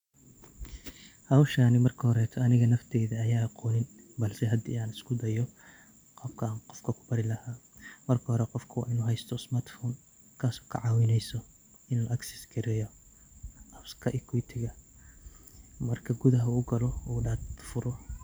Hawshaan marka horeyso aniga nafteyda ayaa aqonin ,balse haddii aan isku dayo qabkaan qofka u bari lahaa .Marka hore qofka waa inuu haysto smartphone kaas oo ka cawineyso in uu access gareeyo apps ka Equity ga .Marka gudaha u galo oo uu furo,